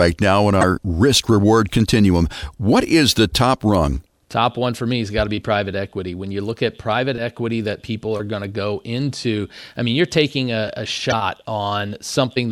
right now in our risk reward continuum. What is the top rung Top one for me has got to be private equity. When you look at private equity that people are going to go into, I mean, you're taking a, a, shot on something